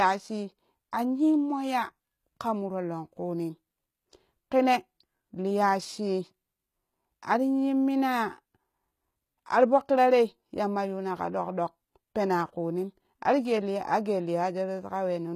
liyashi a yimmo ya ka moro longkunim kina liyashi ari yimmina ya arfo kirara yamma yuna ka ɗok ɗok pena kunim ari ge a ge liazu rus ka wenen